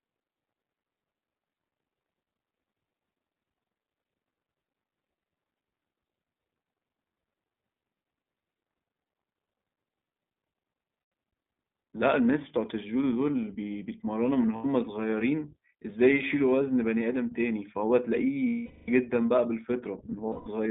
لا الناس بتوعت الجودو دول بي- بيتمرنوا من هم صغيرين ازاي يشيلوا وزن بني ادم تاني فهو تلاقيه جدا بقى بالفطرة من هو صغير